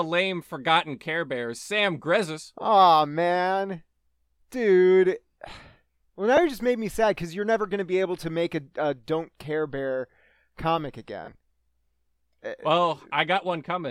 lame, forgotten Care Bears, Sam Grezis. Aw, oh, man. Dude. Well, now you just made me sad because you're never going to be able to make a, a Don't Care Bear comic again. Well, I got one coming.